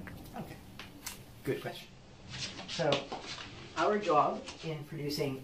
Okay, good question. So our job in producing